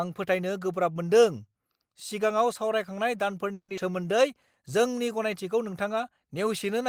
फोथायनो गोब्राब मोन्दों सिगाङाव सावरायखांनाय दानफोरनि सोमोन्दै जोंनि गनायथिखौ नोथाङा नेवसिनो